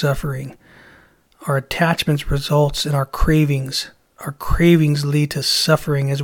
suffering. Our attachments results in our cravings. Our cravings lead to suffering as